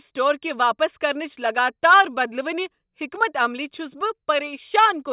store كہ واپس كرنٕچہِ لگاتار بدلوٕنہِ حكمت عملی چھس بہٕ پریشان